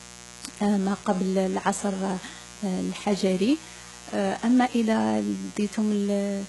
الكهف